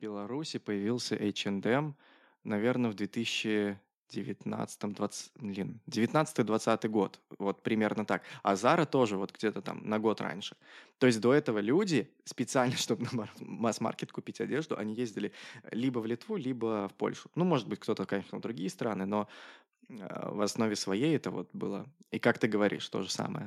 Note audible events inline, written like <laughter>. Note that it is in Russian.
Беларуси появился H&M, наверное, в 2019-2020 год, вот примерно так. А Зара тоже вот где-то там на год раньше. То есть до этого люди специально, <laughs> чтобы на масс-маркет купить одежду, они ездили либо в Литву, либо в Польшу. Ну, может быть, кто-то, конечно, в другие страны, но а, в основе своей это вот было. И как ты говоришь, то же самое.